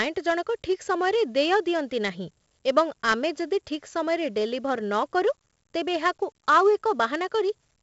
client ଜଣକ ଠିକ୍ ସମୟରେ ଦେୟ ଦିଅନ୍ତି ନାହିଁ, ଏବଂ ଆମେ ଯଦି ଠିକ୍ ସମୟରେ ଡେଲିଭର୍ ନକରୁ, ତେବେ ଏହାକୁ ଆଉ ଏକ ବାହାନା କରି